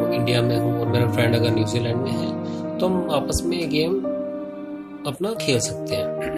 India में हूँ और मेरा फ्रेंड अगर न्यूजीलैंड में है तो हम आपस में गेम अपना खेल सकते